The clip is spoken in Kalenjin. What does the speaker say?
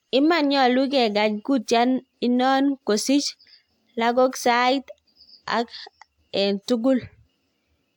Iman, nyalu ngegach kutiat inano kosich lagoksait ang etugul.